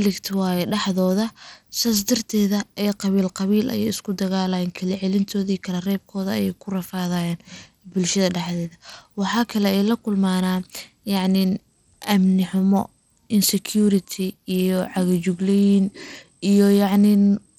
conflict waye daxdodha, sidas dartedha ayey qawil qawil isudagalayin, kalacelintodha iyo kalarebkodha ay kurafadayin bulshada daxdehda. Waxaa kale ay lakulmana yacni amni xumo, insecurity iyo cagajugleyn iyo yacni